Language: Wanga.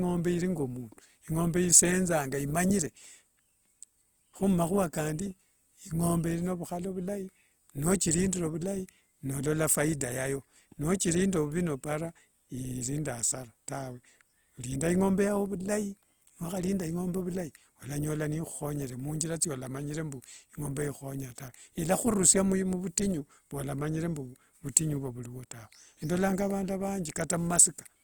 ingombe ilisanga omundu. Ingombe isenzanga imanyire. Kho khumakhua kandi ingombe ikine vhukhala vulai nochirindire vulai nolola faida yayo, nochilinda vuvi nopara mbu ilinende asharaa linda ingombe yao vulai, niwakhala linda ingombe yo vilai walanyora nikhukhonyere munthira thiolananyire mbu ingombe eyo ikhuhonyanga tawe. Yalakhurusia mvutinyu, mbwolamanyire vutinyu ovoo vulio tawe endolanga avandu avanthi kata aumasika